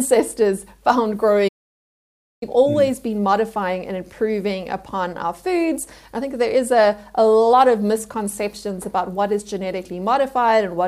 ancestors found growing We've hmm. always mm. been modifying and improving upon our foods. I think there is a, a lot of misconceptions about what is genetically modified and what